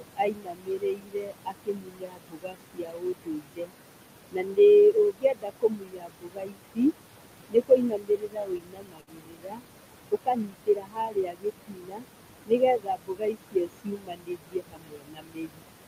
ainamĩrĩire akĩmunya mboga cia ũndũire, na nĩ, ũngĩenda kũmũnya mboga ici, nĩkũinamĩrĩra ũinamagĩrĩraga ũkanyitĩra harĩa gĩtina, nĩgetha mboga ici ciumanĩrie hamwe na mĩri.